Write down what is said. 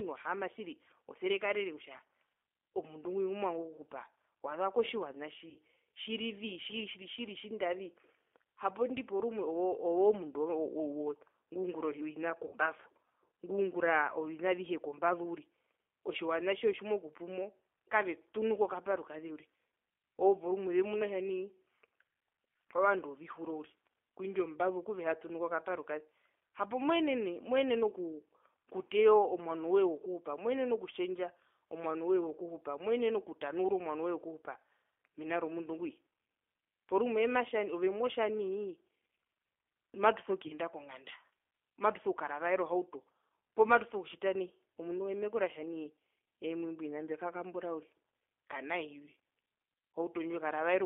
ohaama oserekarere kutja omundu ngo ngumovanga okukupa waza kotjiwana tji tjirivii tjitji tji ritjindavii hapo indi porumwe ove oomundu wo wo ngungura ovina kombazu ngungura ovina avihe kombazu uriri otjiwana tjo tjimokupumo kavetunuko kaparuke uriri owo porumwevemuna kutja nai ovandu wovihuro uriri kwindjo mbazu okuvehatunuko kaparukaze hapo moenene moenene okuteya owano woye wokuhupa moenene okutjendja owano woye wokuhupa moenene okutanaura omwano woye wokuhupa mena romundu ngwi. Porumwe eematja nai ove motja nai matuso kuyenda konganda matuso kukaravaera ohauto poo matuso kutjita nai omundu ngo mekuraere kutja nai eye mwimbio vina mbio kakambura uriri kanaii uriri ohauto ndjo karavaere